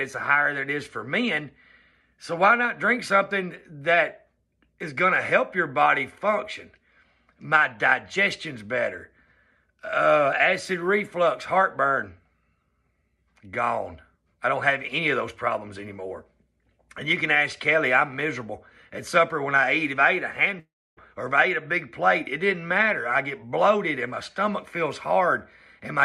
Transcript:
it's higher than it is for men. So why not drink something that is going to help your body function? My digestion's better. Uh, acid reflux, heartburn, gone. I don't have any of those problems anymore. And you can ask Kelly, I'm miserable. At supper, when I eat, if I eat a handful or if I eat a big plate, it didn't matter. I get bloated and my stomach feels hard and my